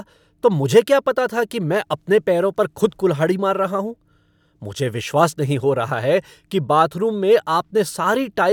तो मुझे क्या पता था कि मैं अपने पैरों पर खुद कुल्हाड़ी मार रहा हूँ। मुझे विश्वास नहीं हो रहा है कि बाथरूम में आपने सारी